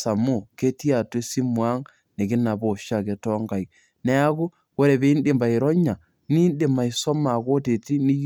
amu ketii atua esimu aang' nekinapaa oshiake too nkaik neeku ore piin'dip aironya niin'dim aisuma makutitik